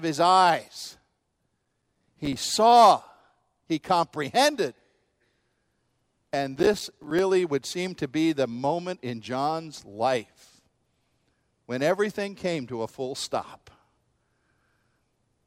his eyes, he saw, he comprehended. And this really would seem to be the moment in John's life when everything came to a full stop.